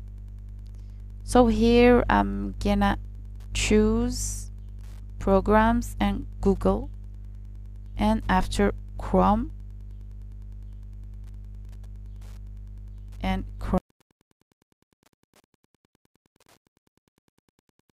so here I'm gonna choose programs and Google and after Chrome and Chrome